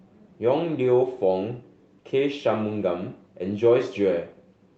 Yong Lew Foong K Shanmugam and Joyce Jue